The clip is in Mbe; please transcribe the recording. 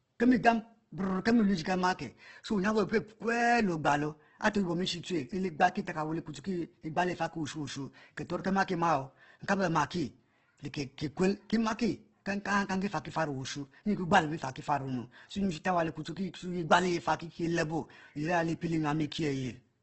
kemi gan brap kemi lue ji kemake, so wuyan abue wupiekue le ogbalo aneto ban ishe tu egbalo ifakiwashu kefor, kemakima nkap amaki kikue kimaki kan kan kan kifar ki wughu wugbo wufaki mu yue tue gba lo ifaki ki lebo liye alia li pie nyam eki eye